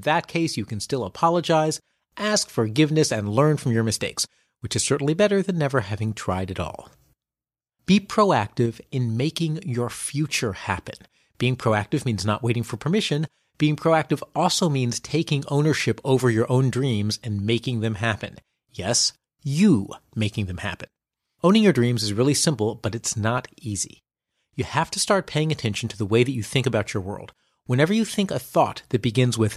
that case, you can still apologize, ask forgiveness, and learn from your mistakes, which is certainly better than never having tried at all. Be proactive in making your future happen. Being proactive means not waiting for permission. Being proactive also means taking ownership over your own dreams and making them happen. Yes, you making them happen. Owning your dreams is really simple, but it's not easy. You have to start paying attention to the way that you think about your world. Whenever you think a thought that begins with,